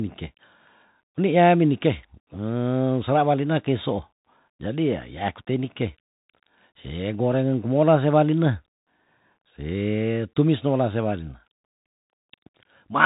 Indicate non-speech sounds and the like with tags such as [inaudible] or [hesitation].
nike uni ya mi niki [hesitation] sera walina kei soo jadi yah ye aku tei nike se goreng engkumola se walina se tumis no wola se walina maa